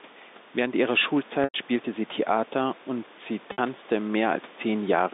Während ihrer Schulzeit spielte sie Theater und sie tanzte mehr als zehn Jahre